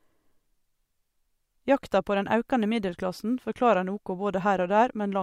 Jakta på den aukande middelklassen forklarar noko både her og der, men